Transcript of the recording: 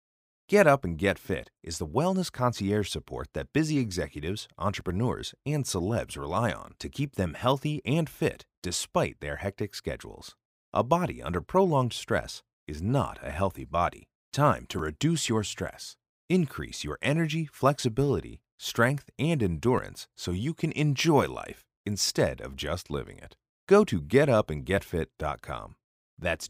Get Up and Get Fit is the wellness concierge support that busy executives, entrepreneurs, and celebs rely on to keep them healthy and fit despite their hectic schedules. A body under prolonged stress is not a healthy body. Time to reduce your stress. Increase your energy, flexibility, strength, and endurance so you can enjoy life instead of just living it. Go to getupandgetfit.com. That's